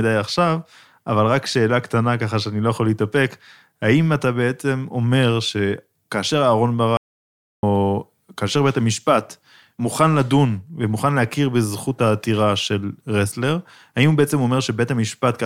מדי עכשיו, אבל רק שאלה קטנה ככה שאני לא יכול להתאפק, האם אתה בעצם אומר שכאשר אהרן ברק, או כאשר בית המשפט מוכן לדון ומוכן להכיר בזכות העתירה של רסלר, האם הוא בעצם אומר שבית המשפט,